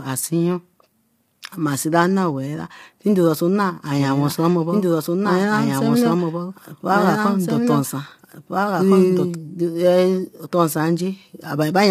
a seer wa sen ama wenra, ndoroso nah wensomo boru otar nsewine wara tor ndotor nsan otor nsan nje obari